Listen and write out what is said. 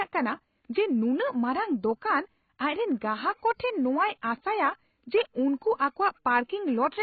ᱠᱟᱱᱟ ᱡᱮ ᱱᱩᱱᱟᱹᱜ ᱢᱟᱨᱟᱝ ᱫᱚᱠᱟᱱ ᱟᱡᱨᱮᱱ ᱜᱟᱦᱟᱠ ᱠᱚ ᱴᱷᱮᱱ ᱱᱚᱣᱟᱭ ᱟᱥᱟᱼᱟ ᱡᱮ ᱩᱱᱠᱩ ᱟᱠᱚᱣᱟᱜ ᱯᱟᱨᱠᱤᱝ ᱞᱚᱴ